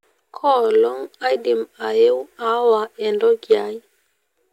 koolong aidim ayieu aawa endoki ai